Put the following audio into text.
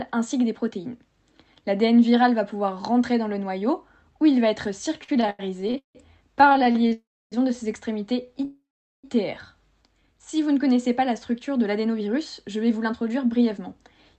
ainsi que des protéines l'ADN viral va pouvoir rentrer dans le noyau, où il va être circularisé par la liaison de ses extrémités ITR. Si vous ne connaissez pas la structure de l'adénovirus, je vais vous l'introduire brièvement.